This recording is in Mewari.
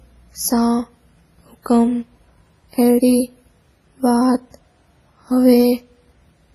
सा हुकूम अडी बात हा